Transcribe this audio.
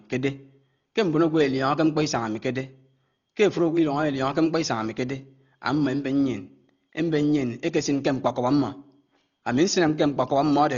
kèdé, ké mbòn àgwò èlim̃ò ké mkpó ísàñ àmì kédé, ké áfùd ílùñ élíñò ké mkpò ìsàñ ámì kèdè, kè mbòn àgwò èliñò ké mkpò ísàñ amì kèdè, kè áfùd ílùñ elìóñó kè mkpò isàñ ámì kèdè, ámmò émbén ñyién, émbén ñyién èkèsín kè mkpókob ámmò, ámí ñsìné kè mkpókób àmmò dé